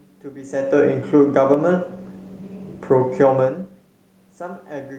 to be settled include government procurement some